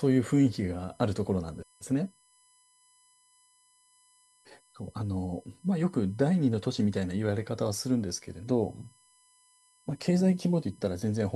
そういう雰囲気があるところなんですね。そうあの、まあ、よく第二の都市みたいな言われ方はするんですけれど、まあ、経済規模で言ったら全然